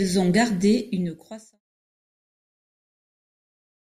elles ont gardé une croissance hivernale.